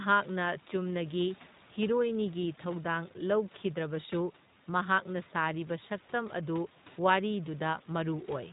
ꯃꯍꯥꯛꯅ ꯆꯨꯝꯅꯒꯤ ꯍꯤꯔꯣꯏꯅꯤꯒꯤ ꯊꯧꯗꯥꯡ ꯂꯧꯈꯤꯗ꯭ꯔꯕꯁꯨ ꯃꯍꯥꯛꯅ ꯁꯥꯔꯤꯕ ꯁꯛꯇꯝ ꯑꯗꯨ ꯋꯥꯔꯤꯗꯨꯗ ꯃꯔꯨ ꯑꯣꯢ꯫